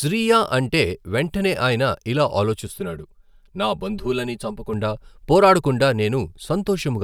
శ్రీయా అంటే వెంటనే ఆయిన ఇలా ఆలోచిస్తున్నాడు, నా బంధువులని చంపకుండా పోరాడకుండా నేను సంతోషముగా